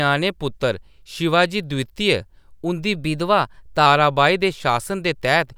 ञ्याणे पुत्तर शिवाजी द्वितीय, उंʼदी बिधवा ताराबाई दे शासन दे तैह्‌‌‌त